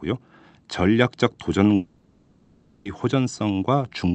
전략적 도전 호전성과